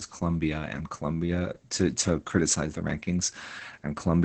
Columbia and Columbia, to to criticize the rankings. And Columbia